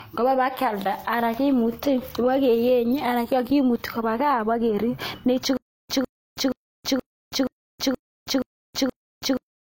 kobaa bakialda anan kimuti bokeyenye anan kimuti kobaa kaa bokerib, nechu